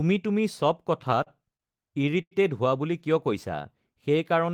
তুমি তুমি চব কথাত ইৰিটেট হোৱা বুলি কিয় কৈছা সেইকাৰণে